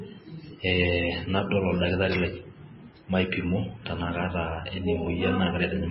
ee nadol oldakitari Lai paipimo tenaa kaata emoyian naagira aitanyamal